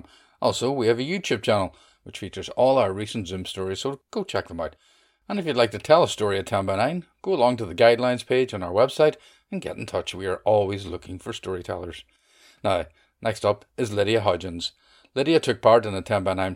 Also, we have a YouTube channel which features all our recent Zoom stories, so go check them out. And if you'd like to tell a story at 10 by 9, go along to the guidelines page on our website and get in touch. We are always looking for storytellers. Now, next up is Lydia Hodgins. Lydia took part in a 10 by 9